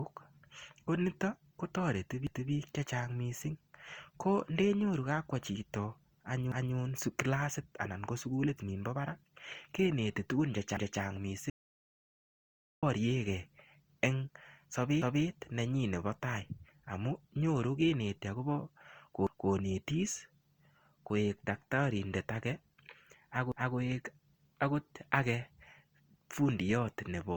ko nito kotoreti biik chechang' mising' ko ndeyoru kakwo chito anyun kilasit anan ko sukulit ninbo barak keneti tukun chechang' mising' koboryekei eng' sobet nenyi nebo tai amu nyoru kineti akobo konetis koek daktarindet Ake akoek akot age fundiyot nebo